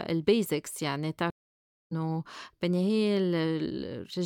البيزكس يعني تعرفوا أنه بالنهاية الرجال